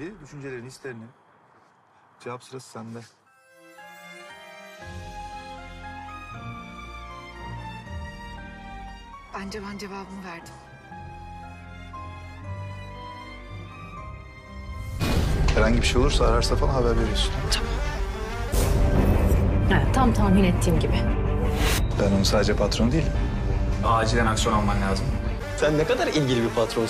ilgili düşüncelerini, hislerini. Cevap sırası sende. Bence ben cevabımı verdim. Herhangi bir şey olursa ararsa falan haber veriyorsun. Tamam. Evet, tam tahmin ettiğim gibi. Ben onun sadece patronu değil. Acilen aksiyon alman lazım. Sen ne kadar ilgili bir patronsun